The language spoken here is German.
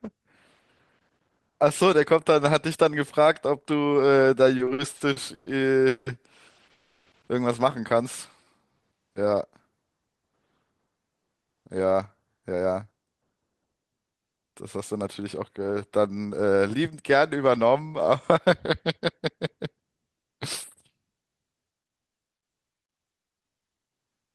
Ach so, der kommt dann, hat dich dann gefragt, ob du äh, da juristisch äh, irgendwas machen kannst. Ja, ja, ja, ja. Das hast du natürlich auch ge dann äh, liebend gern übernommen, aber